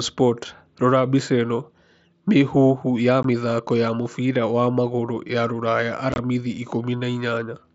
Sport) Rora mbica ĩno: Mĩhuhu ya mĩthaako ya mũbira wa magũrũ ya rũraya aramithi 18.